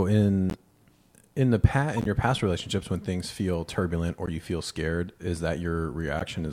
in in the past in your past relationships, when things feel turbulent or you feel scared, is that your reaction is